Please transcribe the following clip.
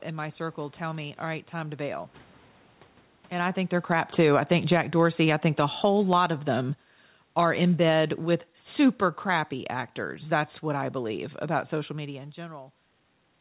in my circle tell me, all right, time to bail. And I think they're crap too. I think Jack Dorsey, I think the whole lot of them are in bed with super crappy actors. That's what I believe about social media in general.